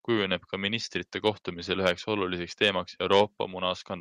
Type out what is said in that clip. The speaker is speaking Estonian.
kujuneb ka ministrite kohtumisel üheks oluliseks teemaks Euroopa munaskandaal.